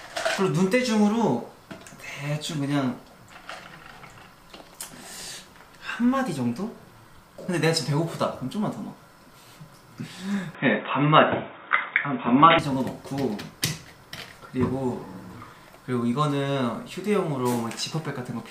그리고 눈대중으로 대충 그냥 한 마디 정도? 근데 내가 지금 배고프다. 그럼 좀만 더 넣어. 네, 반 마디. 한 반 마디 정도 넣고 그리고 그리고 이거는 휴대용으로 뭐 지퍼백 같은 거